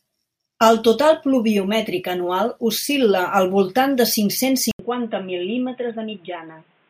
El total pluviomètric anual oscil·la al voltant de cinc-cents cinquanta mil·límetres de mitjana.